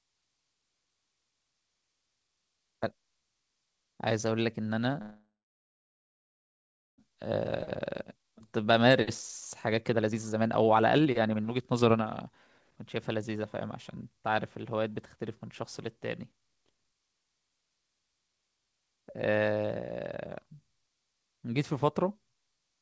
عايز اقول لك ان انا أه كنت بمارس حاجات كده لذيذة زمان او على الاقل يعني من وجهة نظر انا كنت شايفها لذيذة فاهم عشان تعرف الهوايات بتختلف من شخص للتاني أه جيت في فترة